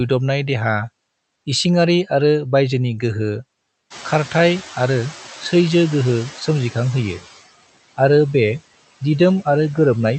रुयदबनाय देहा, इसिङारि आरो बायजोनि गोहो, खारथाइ आरो सैजोगोहो सोमजिखांहोयो, आरो बे दिदोम आरो गोरोबनाय